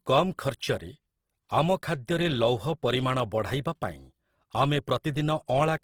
କମ୍ ଖର୍ଚ୍ଚରେ ଆମ ଖାଦ୍ୟରେ ଲୌହ ପରିମାଣ ବଢ଼ାଇବା ପାଇଁ ଆମେ ପ୍ରତିଦିନ ଅଁଳା